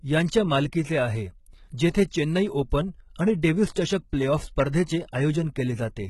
यांच्या मालकीचे आहे, जेथे चेन्नई ओपन आणि डेव्हिस चषक प्ले ऑफ स्पर्धेचे आयोजन केले जाते.